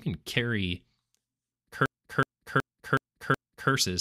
can carry curses